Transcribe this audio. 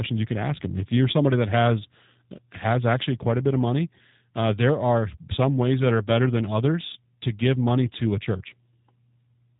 questions you could ask him. If you're somebody that has has actually quite a bit of money. Uh, there are some ways that are better than others to give money to a church.